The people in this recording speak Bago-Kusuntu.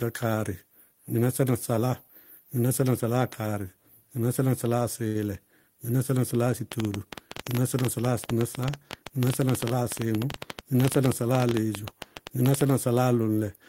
kákaarɩ, ŋɩnásá na saláa, ŋɩnásá na saláa kaarɩ, ŋɩnásá na saláa sɩɩlɛ, ŋɩnásá na saláa sɩtooro, ŋɩnásá na saláa sɩnásá, ŋɩnásá na saláa sɩɩnʋ, ŋɩnásá na saláa lɩɩdzʋ, ŋɩnásá na saláa lʋŋlɛ,